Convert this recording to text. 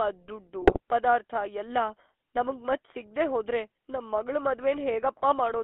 ದುಡ್ಡು, ಪದಾರ್ಥ ಎಲ್ಲ ನಮ್ಗ್‌ ಮತ್ತೆ ಸಿಗ್ದೇ ಹೋದ್ರೆ ನಮ್ಮಗ್ಳ್‌ ಮದ್ವೆನ್‌ ಹೇಗಪ್ಪಾ ಮಾಡೋದು?!